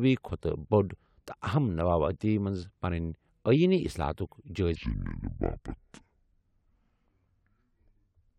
کھۅتہٕ بڈِ تہٕ اہم نوآبادی منٛز پنٕنۍ آینی اصلاحاتک جایزٕ ننہ باپت۔